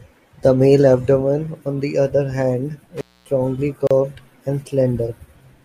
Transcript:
The male abdomen, on the other hand, strongly curved and slender.